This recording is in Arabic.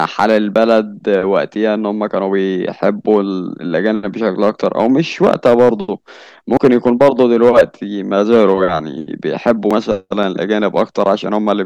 حال البلد وقتها ان هم كانوا بيحبوا ال- الاجانب بشكل اكتر او مش وقتها برضه ممكن يكون برضه دلوقتي ما زالوا يعني بيحبوا مثلا الاجانب اكتر عشان هم اللي